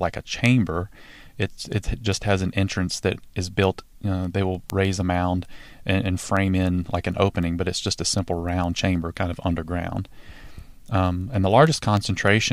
like a chamber, it's, it just has an entrance that is built. You know, they will raise a mound and, and, frame in like an opening, but it's just a simple round chamber kind of underground. Um, and the largest concentration